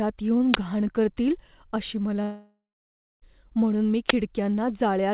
येऊन घाण करतील अशी मला म्हणून मी खिडक्यांना जाळ्या